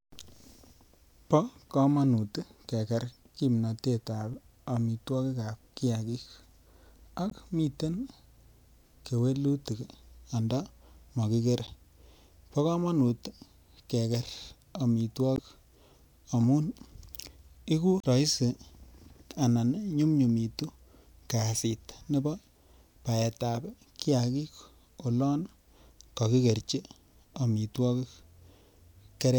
Bo komonut keker kimnatetab amitwogik ab kiagik miten kewelutik ndo mo kikere bo komonut keker amitwogik amun rahisi Anan nyumnyumitu kasit nebo baetab kiagik olon kakikerchi amitwogik